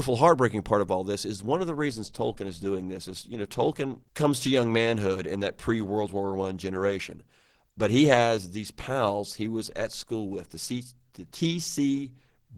heartbreaking part of all this is one of the reasons Tolkien is doing this is you know Tolkien comes to young manhood in that pre World War One generation, but he has these pals he was at school with the C the TCBS